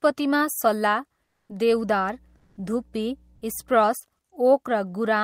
सल्ला, देवदार, धुप्पी, स्प्रस, ओक र गुराँस